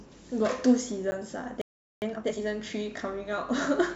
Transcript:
got two seasons ah then after that season three coming out